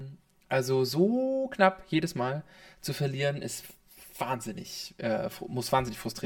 also so knapp jedes Mal zu verlieren, ist wahnsinnig, äh, muss wahnsinnig frustrierend